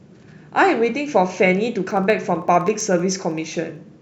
I am waiting for Fannye to come back from Public Service Commission